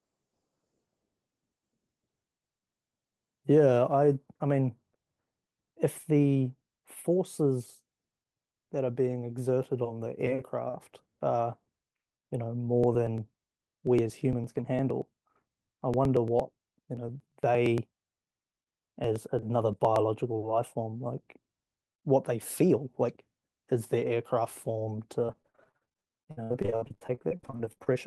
Yeah, I I mean, if the forces that are being exerted on the aircraft are, you know, more than we as humans can handle, I wonder what, you know, they as another biological life form, like what they feel. Like, is their aircraft formed to, you know, be able to take that kind of pressure?